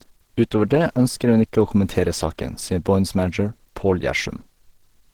Utover det ønsker hun ikke å kommentere saken, sier Boines manager Pål Gjersum.